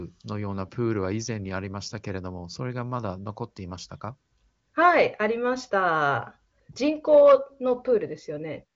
のようなプールは以前にありましたけれども、それがまだ残っていましたかはい、ありました。人工のプールですよね。